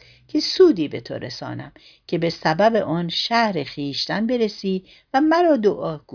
که سودی به تو رسانم که به سبب آن شهر خیشتن برسی و مرا دعا